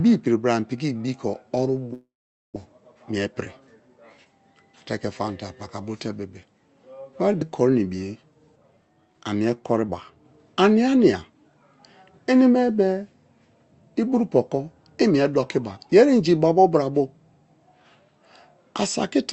ibi̠-i̠pi̠ri̠ bra ani̠ pi̠ki̠ ibi orubobo pi̠ri̠ ateke famate apaka bote-e wari bo̠ kori̠ na ibiye amie kori̠ba ania-nia eneme be i̠bru poko i mie doki ba yeri̠ i̠nji̠ babo brabo asaki